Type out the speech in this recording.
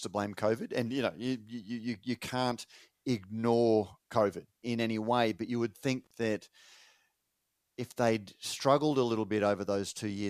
to blame COVID, and you know you you you, you can't ignore COVID in any way, but you would think that if they'd struggled a little bit over those two years,